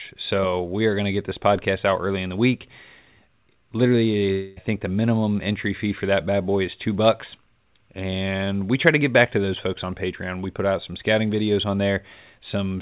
So we are going to get this podcast out early in the week. Literally, think the minimum entry fee for that bad boy is two bucks. And we try to get back to those folks on Patreon. We put out some scouting videos on there, some